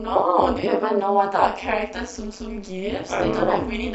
no do you even know what type of character Tsum-Tsum gives they don't have